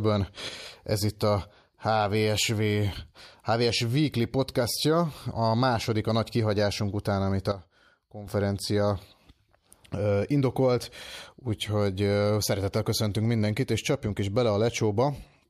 ez itt a HVSV, HVS Weekly podcastja, a második a nagy kihagyásunk után, amit a konferencia indokolt, úgyhogy szeretettel köszöntünk mindenkit, és csapjunk is bele a lecsóba.